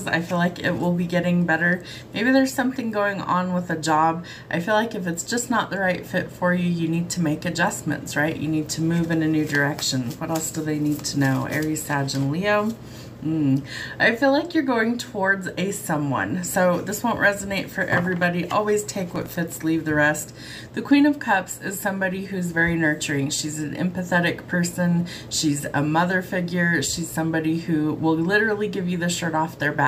I feel like it will be getting better. Maybe there's something going on with a job. I feel like if it's just not the right fit for you, you need to make adjustments, right? You need to move in a new direction. What else do they need to know? Aries, Sag, and Leo. Mm. I feel like you're going towards a someone. So this won't resonate for everybody. Always take what fits, leave the the rest. The Queen of Cups is somebody who's very nurturing. She's an empathetic person. She's a mother figure. She's somebody who will literally give you the shirt off their